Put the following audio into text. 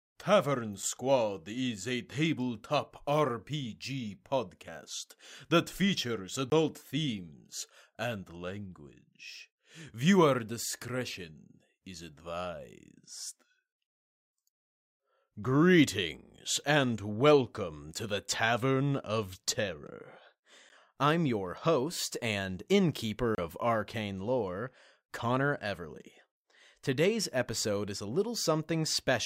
Tavern Squad is a tabletop RPG podcast that features adult themes and language. Viewer discretion is advised. Greetings and welcome to the Tavern of Terror. I'm your host and innkeeper of arcane lore, Connor Everly. Today's episode is a little something special